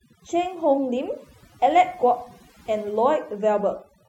Cheang Hong Lim Alec Kuok and Lloyd Valberg